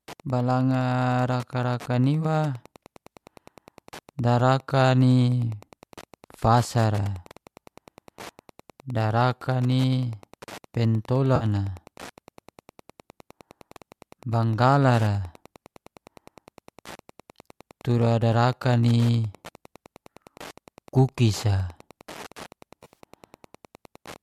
balanga rakarakan iwa darakan ni fasa ra, darakan ni pentolan a, banggala ra, tura darakan i kukis a,